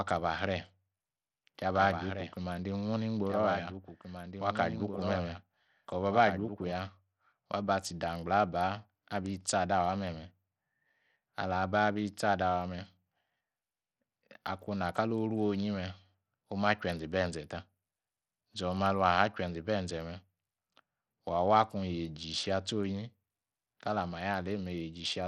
kaly sre kaba ki mandi uwe ningbor ya, wa kaba ji'ku meme, koba baijuku ya wa ba'tsi ndangbale aba abi chah dawa me me'. Alah bah abi tcha dawa me, akun ina kaloru aloru onyi me', oma tchenzi benze ta, zone alun aha tchen- zi benzeme, awa kun yeji isheatsionyi, kalami aya alème, yeji ishe